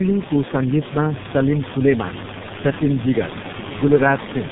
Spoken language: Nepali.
उङ्गलीको सङ्गीतमा सलिम सुलेमान, सचिन जिगर, गुलराज सिंह,